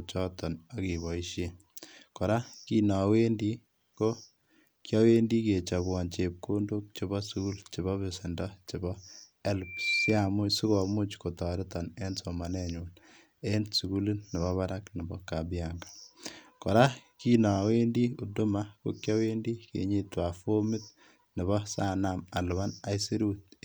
akiboisien, kora kinowendi kokyowendi kechobwon chepkondok chepo sukul chepo pesendo chepo Helb sikumuch kotoreton en somanenyun en sikulit nepo parak nepo Kabianga ,kora kinowendi Huduma kokyowendi kinyitwan formit nepo sanam alipan aisurut